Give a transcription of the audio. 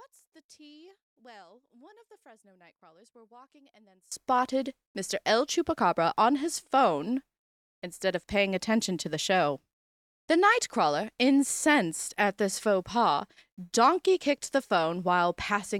what's the tea? Well, one of the Fresno Nightcrawlers were walking and then spotted Mr. El Chupacabra on his phone instead of paying attention to the show. The Nightcrawler, incensed at this faux pas, donkey kicked the phone while passing